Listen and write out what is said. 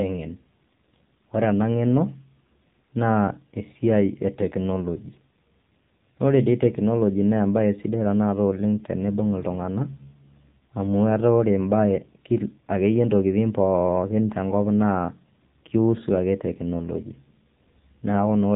aiteng'en ore ena ng'eno na esiai e technology ore doi technology naa embaye sidai oleng teneibung iltung'anak amu etaa ore imbaa akeyie pookin tenkop naa kihusu ake technology neeku